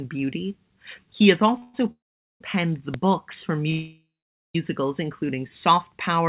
Beauty. He has also penned the books for musicals including Soft Power,